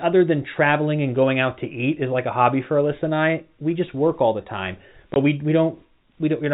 other than traveling and going out to eat, is like a hobby for Alyssa and I. We just work all the time, but we we don't we don't you know